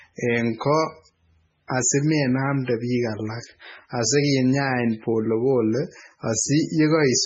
en go asi menamde piik alak, asi kinyain polepole asi ye kaisob